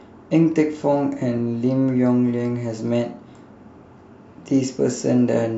Ng Teng Fong and Lim Yong Liang has Met This Person that I